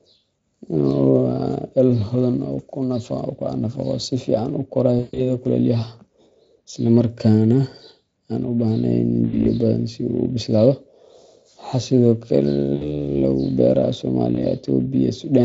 Waa dal hodan ku ah nafaqo, si fiican u kora kulaylaha, islamarkaana aan u baahnayn biyo badan si uu u bislaado. Waxaa sidoo kale aad loogu beeraa Soomaaliya, Itoobiya, iyo Suudaan,